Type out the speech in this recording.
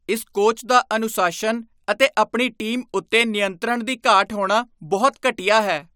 ਇਸ ਕੋਚ ਦਾ ਅਨੁਸ਼ਾਸਨ ਅਤੇ ਆਪਣੀ ਟੀਮ ਉੱਤੇ ਨਿਯੰਤਰਣ ਦੀ ਘਾਟ ਹੋਣਾ ਬਹੁਤ ਘਟੀਆ ਹੈ।